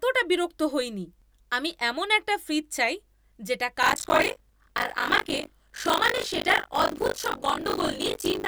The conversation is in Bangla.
এতটা বিরক্ত হইনি। আমি এমন একটা ফ্রিজ চাই যেটা কাজ করে আর আমাকে সমানে সেটার অদ্ভুত সব গণ্ডগোল নিয়ে চিন্তা